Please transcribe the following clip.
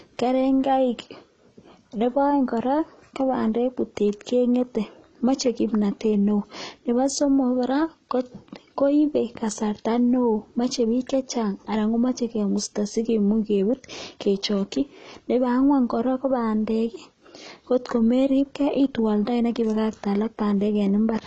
kerengaik, Nepo aeng kora ko bandek en butet keng'ete moche kipnotet neo, nepo somok kora koipe kasarta neo moche biik chechang anan komoche kemusta sikimuch kebut kechokyi ,nepo angwan kora ko bandek ko kot komeripge itwoldoen bandek akipakakte alak bandek en mbar.